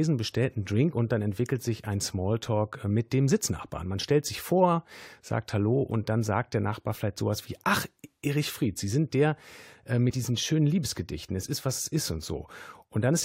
bestellt einen Drink und dann entwickelt sich ein Smalltalk äh, mit dem Sitznachbarn. Man stellt sich vor, sagt Hallo und dann sagt der Nachbar vielleicht sowas wie, ach, Erich Fried, Sie sind der äh, mit diesen schönen Liebesgedichten. Es ist, was es ist und so. Und dann ist